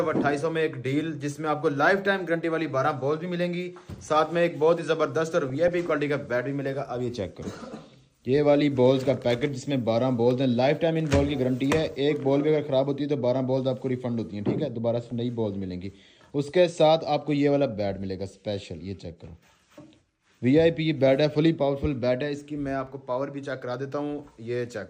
अट्ठाईस में एक डील जिसमें आपको लाइफ टाइम गारंटी वाली बारह बॉल भी मिलेंगी साथ में एक बहुत ही ज़बरदस्त और वी क्वालिटी का बैट भी मिलेगा अब ये चेक करो ये वाली बॉल्स का पैकेट जिसमें बारह बॉल्स हैं लाइफ टाइम इन बॉल की गारंटी है एक बॉल भी अगर ख़राब होती है तो बारह बॉल्स आपको रिफंड होती हैं ठीक है दोबारा से नई बॉल्स मिलेंगी उसके साथ आपको ये वाला बैट मिलेगा स्पेशल ये चेक करो वी आई पी बैट है फुली पावरफुल बैट है इसकी मैं आपको पावर भी चेक करा देता हूँ ये चेक